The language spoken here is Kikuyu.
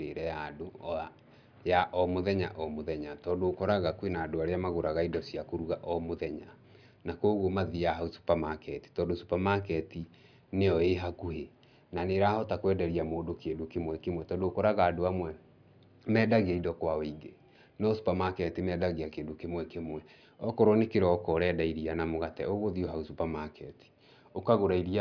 mĩrĩĩre ya andũ ya o mũthenya o mũthenya, tondũ ũkoraga kwĩna andũ arĩa magũraga indo cia kũruga o mũthenya. Na koguo mathiaga hau supamaketi, tondũ supamaketi nĩyo ĩ hakuhĩ. Na nĩrahota kwenderia mũndũ kĩndũ kĩmwe kĩmwe, tondũ ũkoraga andũ mendagia indo kwa wĩingĩ, no supamaketi mendagia kĩndũ kĩmwe kĩmwe. O korwo nĩ kĩroko ũrenda iria na mũgate, ũgũthiĩ o hau supamaketi, ũkagũra iria